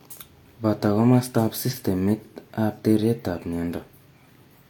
Booto komostab systemit ab teret ab miondo